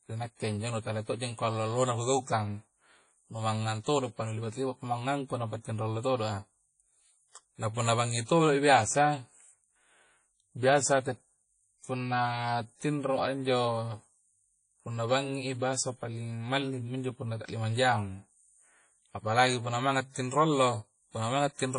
ri nakke injo nu tala tonji dikua allo-allona kugaukang, nu manggang todopa, na punna la banging to i biasa biasa te' punna tindroa injo punna bangi'i biasa paling mallingmi injo punna ta'limang jang palagi punna maenga atindro allo, punna maenga tindro